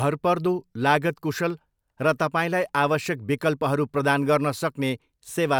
भरपर्दो, लागत कुशल, र तपाईँलाई आवश्यक विकल्पहरू प्रदान गर्न सक्ने सेवा